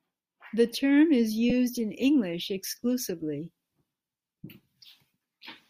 The term is used in English exclusively.